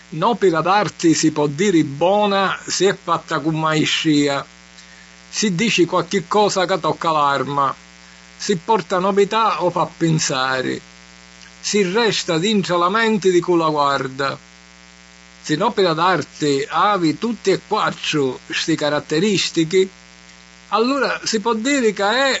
N’òpira d’arti si po diri bona si è fatta cu maistrìa, si dici qualchi cosa ca tocca l’arma, si porta novità o fa pinsari, si resta dintra la menti di cu la guarda. Si n'òpira d'arti havi tutti e quattru sti caratterìstichi, allura si po diri ca è